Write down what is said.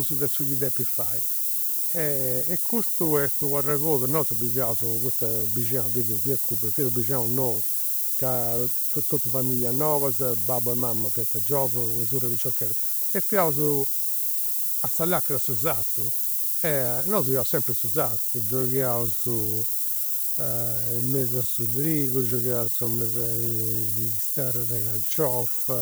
de su chi depis fai. E custu est u'arregodu, nosu biviaus, custu bixinau, via Cuba, fiat u' bixinau nou ca totus familias nobas, babbus e mamas fiant giovunu, una surr'e piciocheddus e fiaus a sa lacan'e su sartu, nosu fiaus sempri in su sartu, gioghiaus in mesu a su trigu, gioghiaus in mesu a is terras de canciofa.